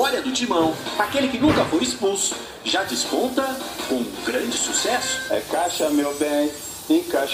do Timão, aquele que nunca foi expulso, já desponta com grande sucesso. É caixa, meu bem, encaixou,